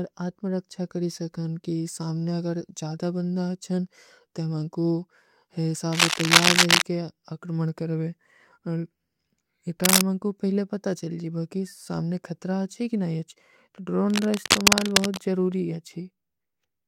ଆତ୍ମା ରଖଚା କରୀ ସକନ, କି ସାମନେ ଅଗର ଜାଧା ବନ୍ଦା ହୈଂ, ତୋ ହମେଂ କୁଛ ଯହ ସାବର ତଯାର ରହେଂ କେ ଅକ୍ରମନ କରଵେଂ। ଇତା ହମେଂ କୁଛ ପହଲେ ପତା ଚଲୀଜୀବା, କି ସାମନେ ଖତ୍ରା ହୈ କି ନହୀଂ ହୈ। ଡ୍ରୋନ ରଶ୍ଟମାଲ ବହୁତ ଜରୂରୀ ଅଚ୍ଛୀ।